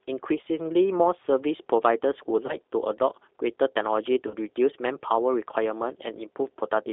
increasingly more service providers would like to adopt greater technology to reduce manpower requirement and improve